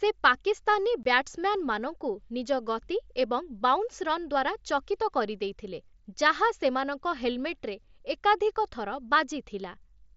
ସେ ପାକିସ୍ତାନୀ ବ୍ୟାଟ୍ସମ୍ୟାନମାନଙ୍କୁ ନିଜ ଗତି ଏବଂ ବାଉନ୍ସରନ୍ ଦ୍ୱାରା ଚକିତ କରିଦେଇଥିଲେ, ଯାହା ସେମାନଙ୍କ ହେଲମେଟ୍‌ରେ ଏକାଧିକ ଥର ବାଜିଥିଲା ।